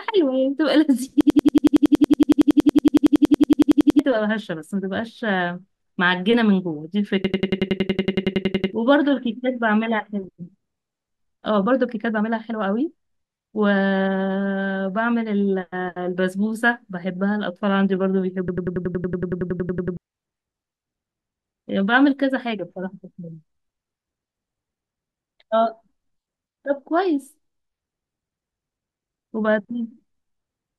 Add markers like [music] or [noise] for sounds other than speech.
حلوة يعني بتبقى [laughs] لذيذة هي تبقى هشة بس ما تبقاش معجنة من جوه دي الفكرة وبرضو الكيكات بعملها حلو اه برضو الكيكات بعملها حلوة قوي وبعمل ال- البسبوسة بحبها الأطفال عندي برضو بيحبوها يعني بعمل كذا حاجة بصراحة في البيت. اه طب كويس وبعدين